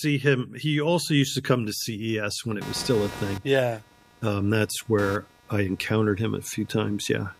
him. He also used to come to CES when it was still a thing. Yeah, um, that's where I encountered him a few times. Yeah,